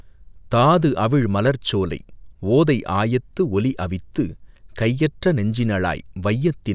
தாது அவிழ் மலர்ச் சோலை, ஓதை ஆயத்து ஒலி அவித்து, கையற்ற நெஞ்சினளாய், வையத்தின்